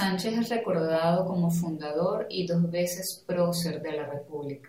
Sánchez es recordado como fundador y dos veces prócer de la República.